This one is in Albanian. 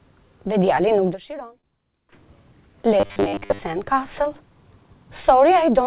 Dhe djali nuk dëshiron. Let's make a sand castle. Sorry, I